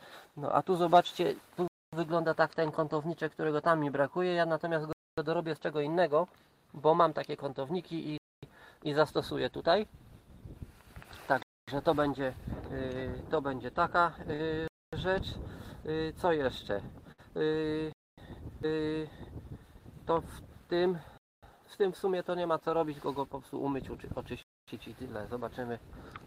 No a tu zobaczcie, tu wygląda tak ten kątowniczek, którego tam mi brakuje. Ja natomiast go dorobię z czego innego, bo mam takie kątowniki i, i zastosuję tutaj. Także to będzie, to będzie taka rzecz. Co jeszcze? Y, y, to w tym, w tym w sumie to nie ma co robić, go, go po prostu umyć, oczyścić i tyle. Zobaczymy y,